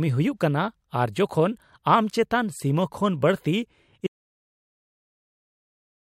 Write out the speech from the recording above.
ᱠᱟᱹᱢᱤ ᱦᱩᱭᱩᱜ ᱠᱟᱱᱟ ᱟᱨ ᱡᱚᱠᱷᱚᱱ ᱟᱢ ᱪᱮᱛᱟᱱ ᱥᱤᱢᱟᱹ ᱠᱷᱚᱱ ᱵᱟᱹᱲᱛᱤ